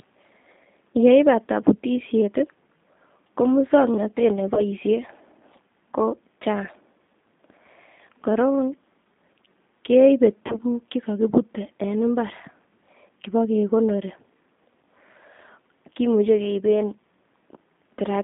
Yeibate butisiet ko muswoknatet neboisie ko chang. Korong keibe tuguk ch ekokibute en mbar kipakekonori, kimuche keiben